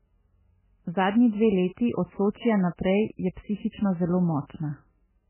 Zadnji dve leti, od Sočija naprej, je psihično zelo močna.